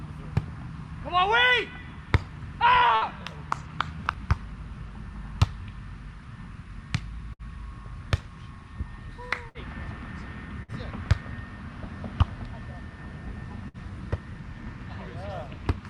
我威